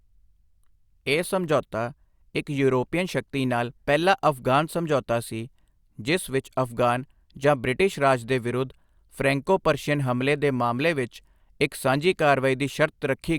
ਇਹ ਸਮਝੌਤਾ, ਇੱਕ ਯੂਰਪੀਅਨ ਸ਼ਕਤੀ ਨਾਲ ਪਹਿਲਾ ਅਫਗਾਨ ਸਮਝੌਤਾ ਸੀ, ਜਿਸ ਵਿੱਚ ਅਫਗਾਨ ਜਾਂ ਬ੍ਰਿਟਿਸ਼ ਰਾਜ ਦੇ ਵਿਰੁੱਧ ਫ੍ਰੈਂਕੋ ਪਰਸ਼ੀਅਨ ਹਮਲੇ ਦੇ ਮਾਮਲੇ ਵਿੱਚ ਇੱਕ ਸਾਂਝੀ ਕਾਰਵਾਈ ਦੀ ਸ਼ਰਤ ਰੱਖੀ